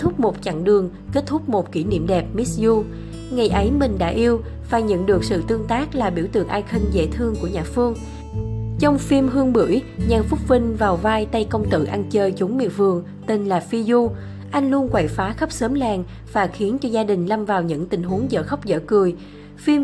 thúc một chặng đường, kết thúc một kỷ niệm đẹp Miss You. Ngày ấy mình đã yêu và nhận được sự tương tác là biểu tượng icon dễ thương của nhà Phương. Trong phim Hương Bưởi, Nhan Phúc Vinh vào vai tay công tử ăn chơi chúng miệt vườn tên là Phi Du. Anh luôn quậy phá khắp xóm làng và khiến cho gia đình lâm vào những tình huống dở khóc dở cười. Phim